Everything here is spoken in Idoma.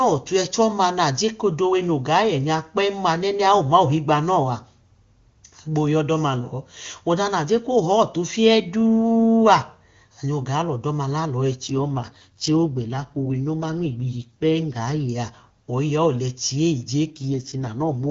o̱hi ẹcha ọma naje kẹdo owe noga yẹ nya kpern-ma nẹnẹ a oma ohigbo anọ a, agbo yọdọm lọ, ọda naje ko họ-ọlu tiyẹ du, anyọ ga lọ ọda ọma la lọ ẹchi ọma, ce ogbẹla kwọwe noma nmigbichi kpern ga yẹ ọyi a olẹchi eyi je kii kechi nanọ